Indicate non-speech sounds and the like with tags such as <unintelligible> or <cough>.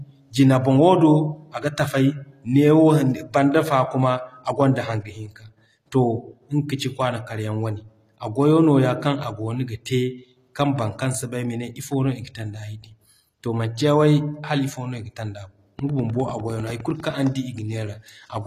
jine boŋo do aga tafay <unintelligible> tanda fa kuma, a gonda <unintelligible> hanga hinka. To nga kaci Kwaana kar yaŋ wane. A goyo nooya kaŋ a goono ga te kaŋ baŋ kaŋ si bay mane ifo no iga tanda hay din. To manci way hala ifo no iga tanda bo, nga bumbo a goy no. Hay kulu kaŋ araŋ d'i i ga neera, a